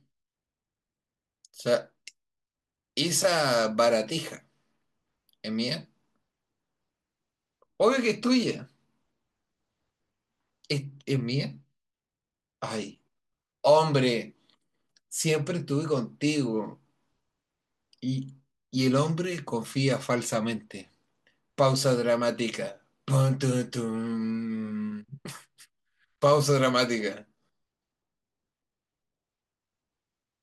o sea, esa baratija es mía. Obvio que es tuya. ¿Es, es mía? Ay, hombre, siempre estuve contigo. Y, y el hombre confía falsamente. Pausa dramática. Pum, tum, tum. Pausa dramática.